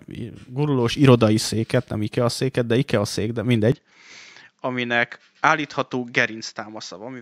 gurulós irodai széket, nem IKEA széket, de IKEA szék, de mindegy aminek állítható gerinctámasza van,